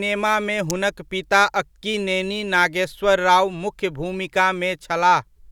सिनेमामे हुनक पिता अक्कीनेनी नागेश्वर राव मुख्य भूमिकामे छलाह।